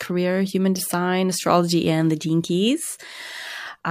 career, human design, astrology, and the gene keys. Uh,